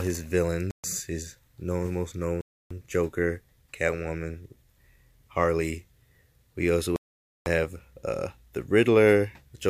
his villains, his known most known Joker, Catwoman, Harley. We also have uh, the Riddler,